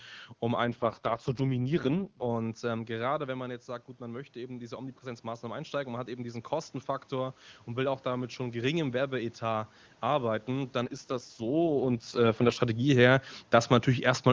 um einfach da zu dominieren. Und ähm, gerade wenn man jetzt sagt, gut, man möchte eben diese Omnipräsenzmaßnahmen einsteigen, man hat eben diesen Kostenfaktor und will auch damit schon geringem Werbeetat arbeiten, dann ist das so und äh, von der Strategie her, dass man natürlich erstmal